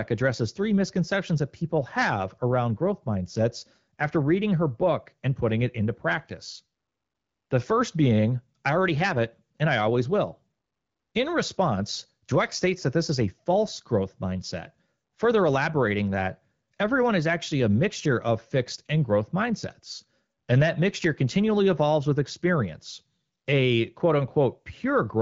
addresses three misconceptions that people have around growth mindsets after reading her book and putting it into practice. The first being, I already have it and I always will. In response, Dweck states that this is a false growth mindset, further elaborating that everyone is actually a mixture of fixed and growth mindsets. And that mixture continually evolves with experience. A quote unquote pure growth